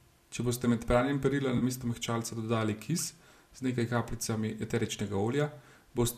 Če boste med pranjem perila namesto mehčalca dodali kis z nekaj kapljicami eteričnega olja, boste